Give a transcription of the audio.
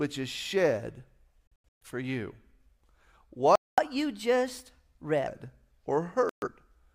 which is shed for you. What you just read or heard